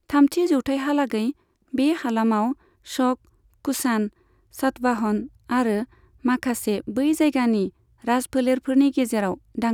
थामथि जौथायहालागै बे हालामाव शक, कुषाण, सातवाहन आरो माखासे बै जायगानि राजफोलेरफोरनि गेजेराव